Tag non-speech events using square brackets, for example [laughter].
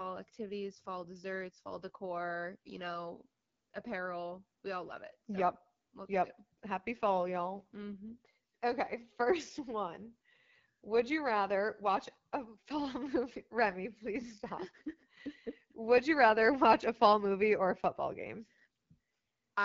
fall activities, fall desserts, fall decor, you know, apparel. We all love it. So yep. Yep. Happy fall, y'all. Mm-hmm. Okay, [laughs] first one. Would you rather watch a [laughs] fall movie? Remy, please stop. [laughs] Would you rather watch a fall movie or a football game?